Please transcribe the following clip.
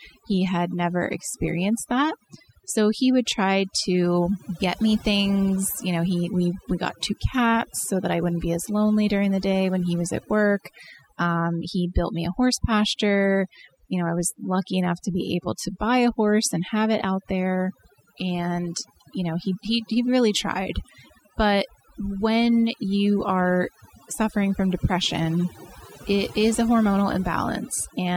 he had never experienced that. So he would try to get me things. You know, he we we got two cats so that I wouldn't be as lonely during the day when he was at work. Um, he built me a horse pasture. You know, I was lucky enough to be able to buy a horse and have it out there. And you know, he he he really tried, but when you are suffering from depression, it is a hormonal imbalance